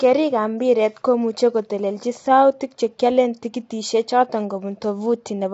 Keerik kab mbiret komuch kotelelchi soutik chekiolen tiketishe choton kobun toviti nebo